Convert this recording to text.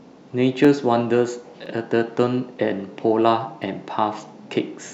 Nature's Wonders Atherton and Polar and Puff Cakes